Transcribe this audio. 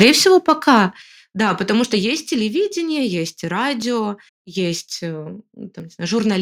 всего, пока. Да, потому что есть телевидение, есть радио, есть там, не знаю,